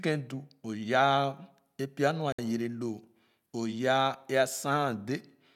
kèn du o gaa é pya nu a yɛrɛ loo si kèn du yaa é pya nu a yere loo o yaa a san a dé